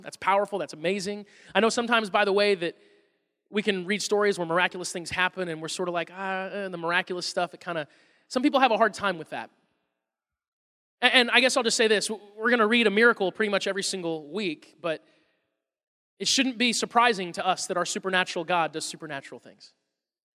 That's powerful. That's amazing. I know sometimes, by the way, that we can read stories where miraculous things happen and we're sort of like, ah, eh, the miraculous stuff, it kind of, some people have a hard time with that. And I guess I'll just say this we're going to read a miracle pretty much every single week, but it shouldn't be surprising to us that our supernatural God does supernatural things.